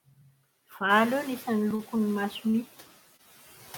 Valo eo ny isan'ny lokon'ny maso misy.